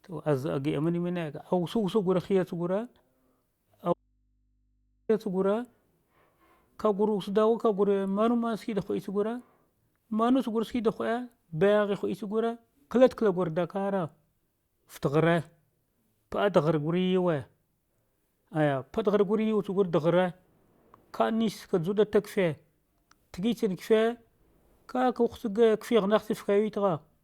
To aza ah gi ah mane mane, ah wusuwa gura hiya tsa gure, tsa gure kagur wusabwa vagur mameme shira da ghitsagure, bagha hude tsagine kablakagur dakara fataghare paɗadaghar gar yuwe afa paɗadaghar gure guwa tsa ghuda ghere ka msaka adwa da taga kife tagitsam kefa ka ka hutsaga kafe ghanatsi